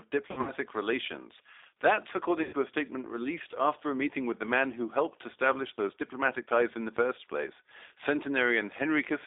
of diplomatic relations. That's according to a statement released after a meeting with the man who helped establish those diplomatic ties in the first place, centenarian Henry